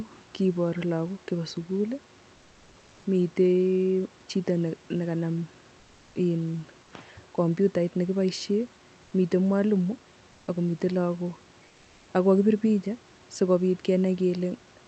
kiboru lakok chepo sikul, mitee chito nekanam kompyutait nekiboisien, miten mwalimu, akomiten lakok ako kakibir picha sikobit kenai kele